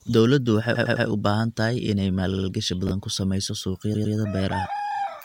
Dawladdu waxay u baahan tahay inay maalgashi badan ku samayso suuqyada beeraha.